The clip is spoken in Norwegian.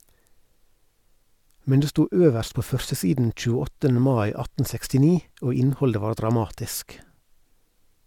Men det sto øverst på førstesiden 28. mai 1869, og innholdet var dramatisk.